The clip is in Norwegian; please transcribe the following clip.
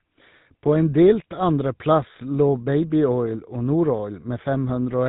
På en delt andreplass lå "Babyoil" og "Noroil" med 511